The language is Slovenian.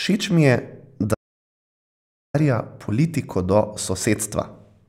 Všeč mi je, poudarja politiko do sosedstva.